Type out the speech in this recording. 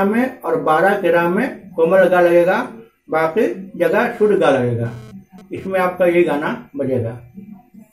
में और बारह के रा में कोमल गा लगेगा बाकी जगह शुद्ध गा लगेगा इसमें आपका ये गाना बजेगा